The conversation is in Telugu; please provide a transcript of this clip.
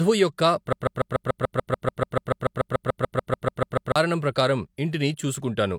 యొక్క కారణం ప్రకారం ఇంటిని చూసుకుంటాను.